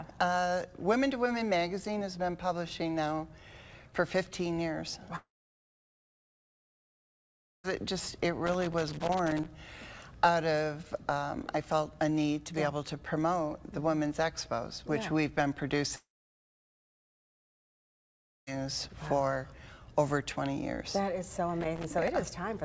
Uh, Women to Women magazine has been publishing now for 15 years. it just, it really was born out of, um, I felt a need to be yeah. able to promote the Women's Expos, which yeah. we've been producing News, wow. for over 20 years. That is so amazing. So yeah. it is time for